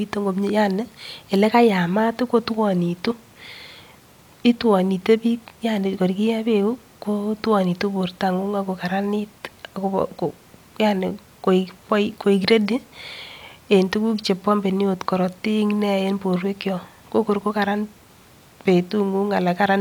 komiten komie yani elekayamat kotuonitu. Ituonitei biik, yani kor kie beek, kotuonitu porta ng'ung ako karanit yani yani koek ready en tukut chepanbeni ako korotik, nee, en porwek chok. Ko kor koran betung'ung anan karan